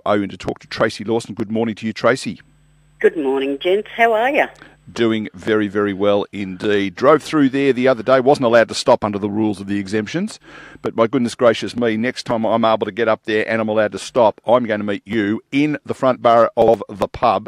Oyen to talk to Tracey Lawson. Good morning to you, Tracey. Good morning, gents. How are you? Doing very, very well indeed. Drove through there the other day, wasn't allowed to stop under the rules of the exemptions, but my goodness gracious me, next time I'm able to get up there and I'm allowed to stop, I'm going to meet you in the front bar of the pub